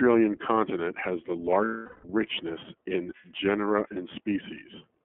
Australian Continent has the largest richness in genera and species.